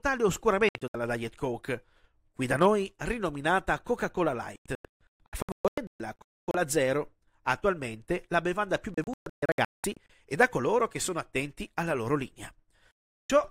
totale oscuramento della Diet Coke, qui da noi rinominata Coca-Cola Light, a favore della Coca-Cola Zero, attualmente la bevanda più bevuta dai ragazzi e da coloro che sono attenti alla loro linea. Ciò